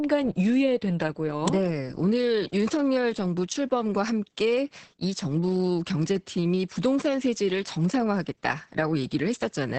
유예된다고요? 네. 오늘 윤석열 정부 출범과 함께 이 정부 경제팀이 부동산 세제를 정상화하겠다라고 얘기를 했었잖아요.